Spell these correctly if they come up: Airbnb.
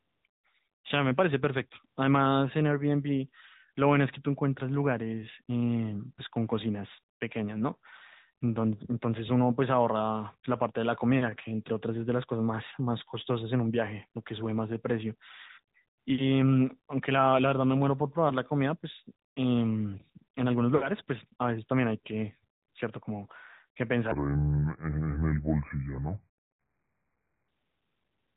O sea, me parece perfecto. Además, en Airbnb, lo bueno es que tú encuentras lugares eh, pues con cocinas pequeñas, ¿no? Entonces, entonces uno pues ahorra pues, la parte de la comida, que entre otras es de las cosas más, más costosas en un viaje, lo que sube más de precio. Y mm, aunque la, la verdad me muero por probar la comida, pues em, en algunos lugares, pues a veces también hay que, ¿cierto? Como que pensar en, en, en el bolsillo, ¿no?